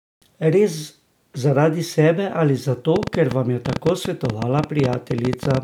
Res zaradi sebe, ali zato, ker vam je tako svetovala prijateljica?